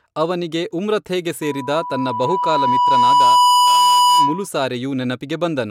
ಅವನಿಗೆ ಉಮ್ರಥೇಗೆ ಸೇರಿದ ತನ್ನ ಬಹುಕಾಲ ಮಿತ್ರನಾದ ತಾನಾಜೀ ಮುಲುಸಾರೆಯು ನೆನಪಿಗೆ ಬಂದನು